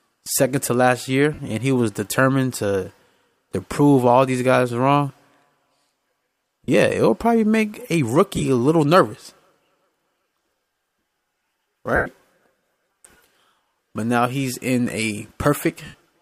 second to last year and he was determined to to prove all these guys wrong. Yeah, it'll probably make a rookie a little nervous. Right? But now he's in a perfect